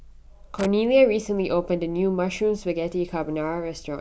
Cornelia recently opened a new Mushroom Spaghetti Carbonara restaurant